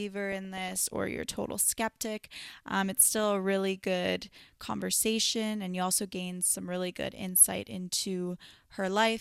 believer in this or you're a total skeptic, um, it's still a really good conversation, and you also gain some really good insight into her life